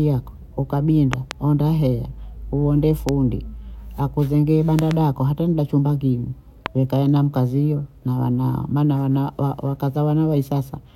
yako, kukabinda aonda heya uonde fundi akuzengee banda dako hata nyumba chumba mbiyi ukae na mkazio na wanao maana wana wa- wa- wakaza wanu wa isasa